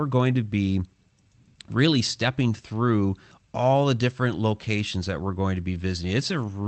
are going to be really stepping through all the different locations that we're going to be visiting. It's a